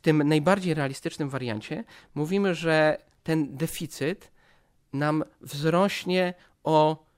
tym najbardziej realistycznym wariancie mówimy, że ten deficyt nam wzrośnie o